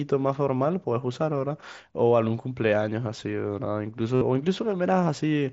más formal, puedes usar, ¿verdad? O algún cumpleaños así, ¿verdad? Incluso, o incluso remeras así,